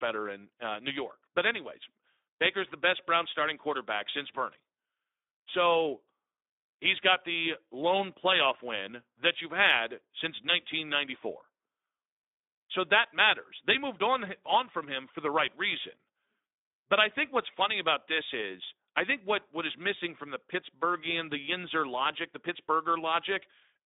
better in uh, New York. But anyways, Baker's the best Brown starting quarterback since Bernie. So he's got the lone playoff win that you've had since 1994. So that matters. They moved on on from him for the right reason. But I think what's funny about this is I think what what is missing from the Pittsburghian, the Yinzer logic, the Pittsburgher logic,